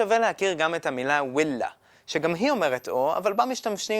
להכיר גם את המילה ווילה, שגם היא אומרת או, אבל בה משתמשים